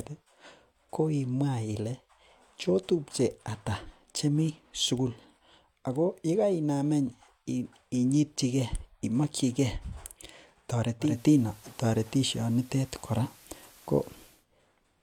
ih ko imwaa Ile cheotupche ata chemi sugul ako yegainaam inyitchige imakyinke toretet ko